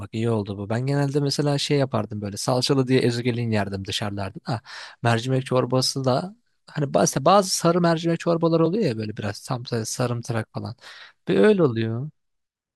bak iyi oldu bu. Ben genelde mesela şey yapardım böyle salçalı diye ezogelin yerdim dışarılarda da. Mercimek çorbası da hani bazı, bazı sarı mercimek çorbaları oluyor ya böyle biraz tam sarı- sarımtırak falan. Bir öyle oluyor.